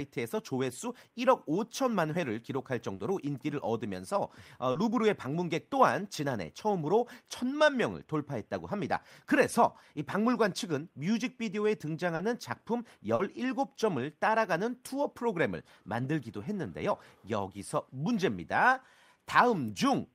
사이트에서 조회수 1억 5천만 회를 기록할 정도로 인기를 얻으면서 어, 루브르의 방문객 또한 지난해 처음으로 천만 명을 돌파했다고 합니다. 그래서 이 박물관 측은 뮤직비디오에 등장하는 작품 17점을 따라가는 투어 프로그램을 만들기도 했는데요. 여기서 문제입니다. 다음 중